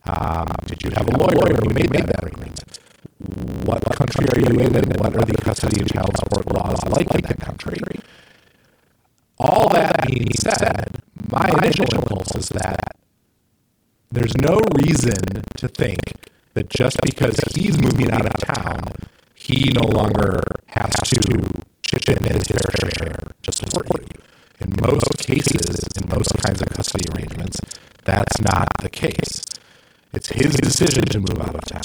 Um, did you have a lawyer when you made that agreement? What country are you in, and what are the custody and child support laws like in that country? All that being said, my initial impulse is that there's no reason to think that just because he's moving out of town, he no longer has to chip in his fair share to support you. In most cases, in most kinds of custody arrangements, that's not the case. It's his decision to move out of